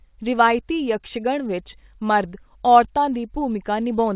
ਰਵਾਇਤੀ ਯਕਸ਼ਗਣ ਵਿੱਚ ਮਰਦ ਔਰਤਾਂ ਦੀ ਭੂਮਿਕਾ ਨਿਭਾਉਂਦੇ